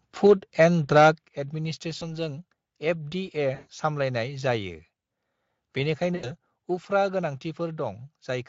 Food and drug एडमिनिस्ट्रेशनजों (एफ.डी.ए.) सामलायनाय जायो, बेनिखायनो उफ्रा गोनांथिफोर दं जायखौ